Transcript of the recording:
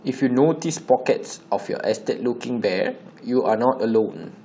if you notice pockets of your estate looking bare you are not alone